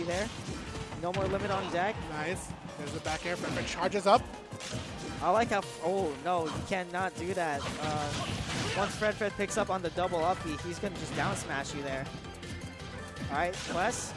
there. No more limit on deck. Nice. There's a back air, but charges up. I like how, oh no, you cannot do that. Uh, once Fred Fred picks up on the double up, he, he's gonna just down smash you there. All right, plus.